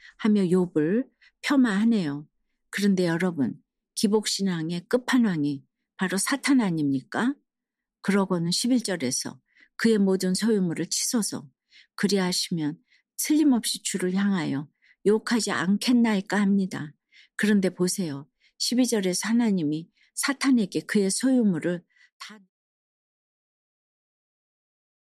하며 욥을 폄하하네요. 그런데 여러분, 기복신앙의 끝판왕이 바로 사탄 아닙니까? 그러고는 11절에서 그의 모든 소유물을 치소서 그리하시면 틀림없이 주를 향하여 욕하지 않겠나이까 합니다. 그런데 보세요. 12절에서 하나님이 사탄에게 그의 소유물을 다 내 손에 맡겨놓으라고 하세요. 욕을